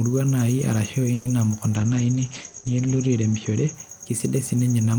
murua naaji arashu ina mukunta naaji ni nilotu airemishore kisidai sininye ina